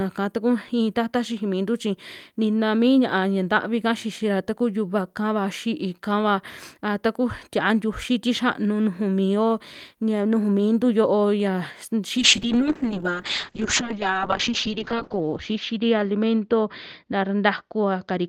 taku i'i tata xijimintu chi nina mi ña'a ya ntavika xixira, taku yuva kava xi'í kava, a taku tia'a ntiuxi ti xianu nuju mio, ya nuju mintuyo ya sxixiri nujuniva, yuxa ya'ava xixirika koo xixiri alimento a ra ntakua karika